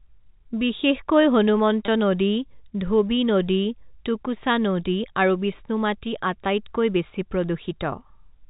বিশেষকৈ হনুমন্ত নদী, ধোবী নদী, টুকুচা নদী আৰু বিষ্ণুমাটি আটাইতকৈ বেছি প্ৰদূষিত।